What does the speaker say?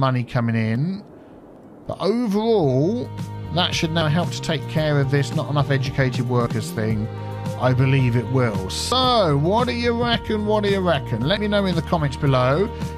money coming in. But overall, that should now help to take care of this not enough educated workers thing. I believe it will. So, what do you reckon? What do you reckon? Let me know in the comments below.